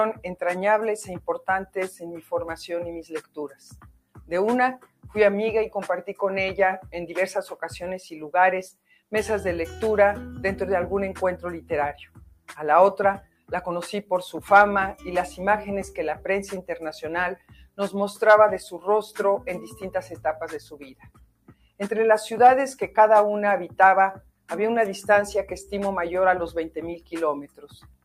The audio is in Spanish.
fueron entrañables e importantes en mi formación y mis lecturas. De una, fui amiga y compartí con ella en diversas ocasiones y lugares, mesas de lectura dentro de algún encuentro literario. A la otra, la conocí por su fama y las imágenes que la prensa internacional nos mostraba de su rostro en distintas etapas de su vida. Entre las ciudades que cada una habitaba había una distancia que estimo mayor a los 20.000 kilómetros y